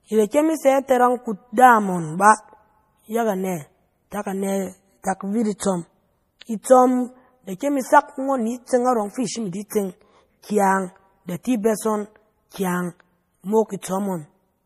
I da kyem i sɛ itarang kudaam ngɔn bá, yak anɛ?, yak anɛ tak vit itsɔm. Itsɔm da kyem i sak ngɔn ni tseng narɔ yɔng fi ngɔn shim ni tseng kyang, da ti bɛ ngɔn kyang, mok itsɔm ngɔn.